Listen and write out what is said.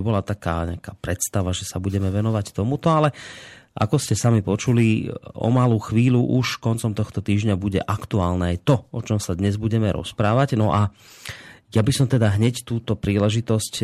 bola taká nejaká predstava, že sa budeme venovať tomuto, ale ako ste sami počuli, o malú chvíľu už koncom tohto týždňa bude aktuálne aj to, o čom sa dnes budeme rozprávať. No a ja by som teda hneď túto príležitosť